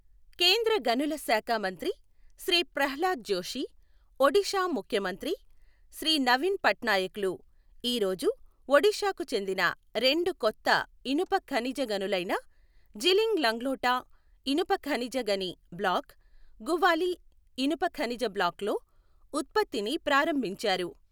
కేంద్ర గనుల శాఖ మంత్రి శ్రీ ప్రహ్లాద్ జోషి, ఒడిషా ముఖ్యమంత్రి శ్రీ నవీన్ పట్నాయక్ లు ఈ రోజు ఒడిషాకు చెందిన రెండు కొత్త ఇనుప ఖనిజ గనులైన జిలింగ్ లంగ్లోటా ఇనుప ఖనిజ గని బ్లాక్, గువాలి ఇనుప ఖనిజ బ్లాక్లలో ఉత్పత్తిని ప్రారంభించారు.